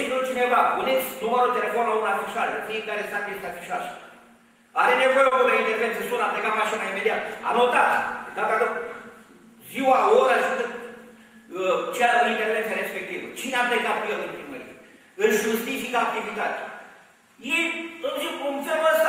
cineva, puneți numărul telefonului la un afișaj, în fiecare sat este afișaj. Are nevoie omul de intervenție, sună, a plecat mașina imediat. Anotați, Dacă a ziua, ora și cât uh, ce are intervenția respectivă. Cine a plecat pe el în primărie? Îl justifică activitatea. Ei, în, zic, în felul ăsta,